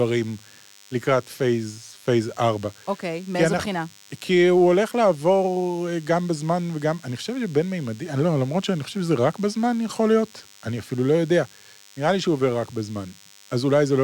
דברים לקראת פייז, פייז 4. אוקיי, מאיזו אנחנו... בחינה? כי הוא הולך לעבור אה, גם בזמן וגם, אני חושב שבין מימדי, אני לא, למרות שאני חושב שזה רק בזמן יכול להיות, אני אפילו לא יודע. נראה לי שהוא עובר רק בזמן, אז אולי זה לא